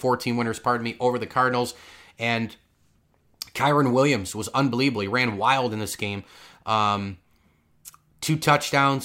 14 winners, pardon me, over the Cardinals. And Kyren Williams was unbelievably ran wild in this game. Um, two touchdowns,